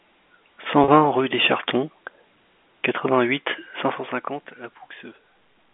cent vingt rue des Chartons, quatre-vingt-huit, cinq cent cinquante à Pouxeux